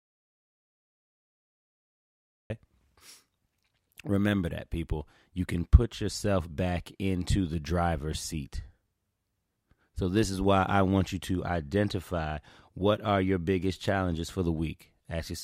okay? Remember that, people. You can put yourself back into the driver's seat. So this is why I want you to identify what are your biggest challenges for the week. Ask